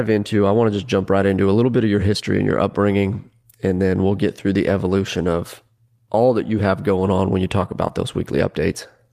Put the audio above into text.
into. I want to just jump right into a little bit of your history and your upbringing, and then we'll get through the evolution of all that you have going on when you talk about those weekly updates.